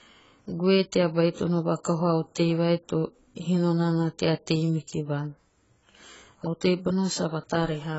goe tea baitono vakahu a otei vai tohino nana tea tei mikiu vuan. A otei bona sa vatare haa